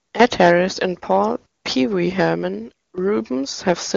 Ed Harris and Paul "Pee-wee Herman" Reubens have since